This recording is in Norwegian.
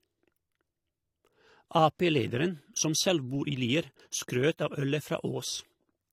Ap-lederen, som selv bor i Lier, skrøt av ølet fra Aass.